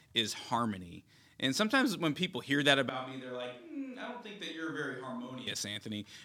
is harmony. And sometimes when people hear that about me, they're like, mm, I don't think that you're very harmonious, Anthony.